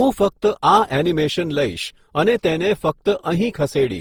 હું ફક્ત આ એનિમેશન લઈશ અને તેને ફક્ત અહીં ખસેડીશ.